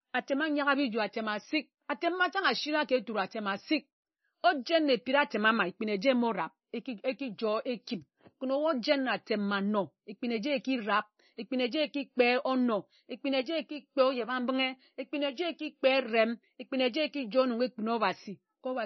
atem ányagha biji atem asik atem achan ashira k'turi atem asik ojen na ekpira atem ama ekpin eja emo ráb aki aki joe ekip ken weh ojen na atem âno ekpin eja eki rab ekpin eja eki kpe onor ekpin eja kpe ogyebambinghe ekpin eja eki kpe rem ekpin eje aki joe nnon ekpin obhasi ka obhasi